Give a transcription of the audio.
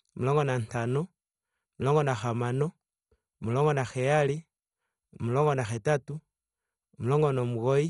omulongo nantano. omulongo nahamano. omulongo naheyali. omulongo na hetatu. omulongo nomugoyi.